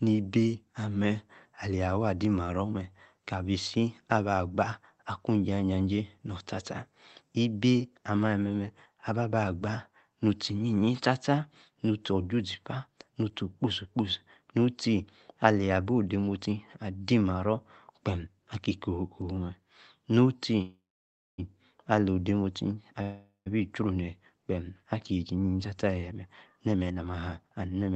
ni-bi amee-alimee neyi awaa adi marro-mee eyi kaa agba akwa ijajay ijajay, notaa-taa- ebi amee- alice taa aba-baa baa, nutee- Iyeeteetea niyi-ojuzi pa, nutee okposi-kposi, nutee aleyi abi odeností adimarro gbem, aki-kohuu mee, nútee, alagi-truu neyi kpem aki-yeji